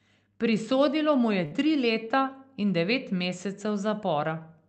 Prisodilo mu je tri leta in devet mesecev zapora.